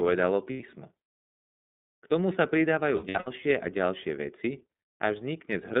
predpovedalo písmo. K tomu sa pridávajú ďalšie a ďalšie veci, až vznikne